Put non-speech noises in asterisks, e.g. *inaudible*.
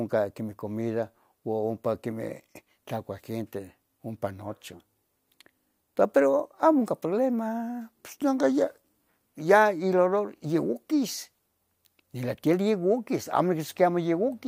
quemih comida u ompa quemih tlacua gente ompa nochan. Quitoua pero amo cah problema pos nonca ya, ya ilolor yoquis, *unintelligible* yoquis amo cox amo yeh iyoquis